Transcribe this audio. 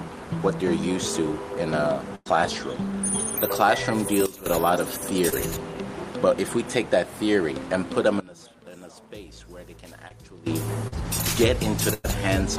what they're used to in a classroom. The classroom deals with a lot of theory, but if we take that theory and put them in a, in a space where they can actually get into that hands-on